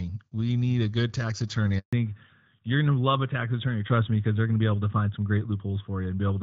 We need a good tax attorney. think you're going to love a tax attorney. Trust me, because they're going to be able to find some great loopholes for you and be able to